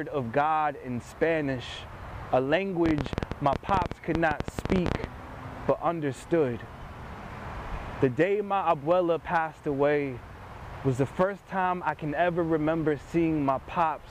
of God in Spanish, a language my pops could not speak but understood. The day my abuela passed away was the first time I can ever remember seeing my pops